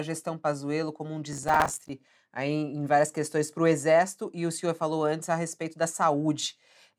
gestão Pazuello como um desastre aí, em várias questões para o Exército e o senhor falou antes a respeito da saúde.